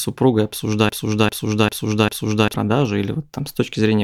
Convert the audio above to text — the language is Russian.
супругой обсуждаем, продажи, или вот там с точки зрения